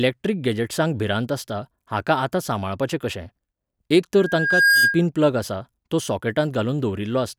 Electric गॅजेट्सांक भिरांत आसता, हांकां आतां सांबाळपाचें कशें? एक तर तांकां थ्री पीन प्लग आसा, तो सॉकेटांत घालून दवरिल्लो आसता